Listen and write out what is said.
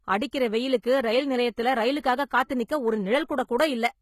அடிக்கிற வெயிலுக்கு ரயில் நிலையத்துல ரயிலுக்காக காத்து நிக்க ஒரு நிழல் குடை கூட இல்ல.